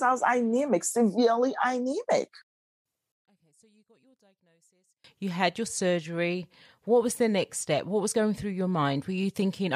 I was anemic, severely anemic. Okay, so you got your diagnosis, you had your surgery. What was the next step? What was going through your mind? Were you thinking,